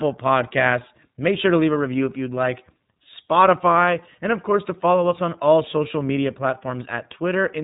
Podcasts. Make sure to leave a review if you'd like, Spotify, and of course to follow us on all social media platforms at Twitter,